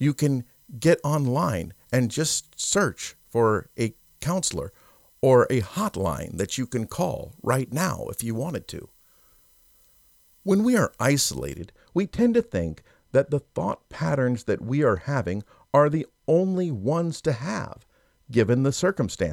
You can get online and just search for a counselor or a hotline that you can call right now if you wanted to. When we are isolated, we tend to think that the thought patterns that we are having are the only ones to have, given the circumstances.